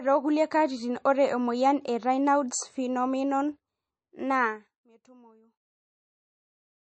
tokulie katitin, ore emmoyian e Raynauds phenomenon na metumoyu.